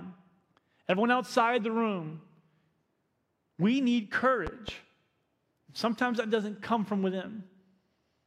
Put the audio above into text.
everyone outside the room, we need courage. Sometimes that doesn't come from within.